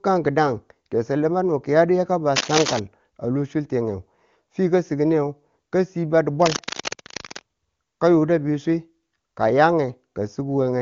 kan ki̱dan we yo selibu ki̱yadu yaka bawe sankal a lo sunte we fi ka signede ka si bwa dubal ka yodu we ba swe ka a ya nge ka a siguwe nge